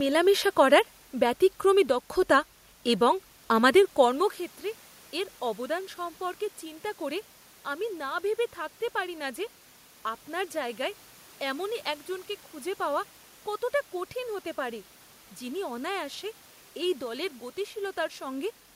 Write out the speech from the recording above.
মেলামেশা করার ব্যতিক্রমী দক্ষতা এবং আমাদের কর্মক্ষেত্রে এর অবদান সম্পর্কে চিন্তা করে, আমি না ভেবে থাকতে পারি না যে আপনার জায়গায় এমনই একজনকে খুঁজে পাওয়া কতটা কঠিন হতে পারে যিনি অনায়াসে এই দলের গতিশীলতার সঙ্গে